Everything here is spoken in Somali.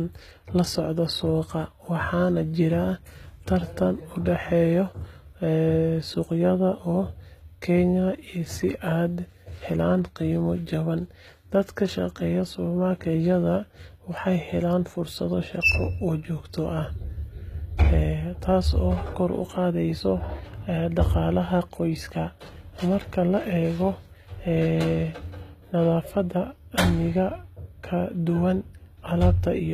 lasocda suqaa, waxa udeheyo ee suqyada oo kenya iuo si ay uhepan gimo jawan, dadka kashageua supermarketyada waxay helan fursado shagoo oo jogyo ah, taas oo kor ugadeyso daqalaha qoyska marka laego nadafada iyo nidaamka kaladuwan alabta iyo.